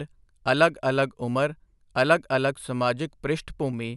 ਅਲੱਗ ਅਲੱਗ ਉਮਰ, ਅਲੱਗ ਅਲੱਗ ਸਮਾਜਿਕ ਪ੍ਰਿਸ਼ਠਭੂਮੀ,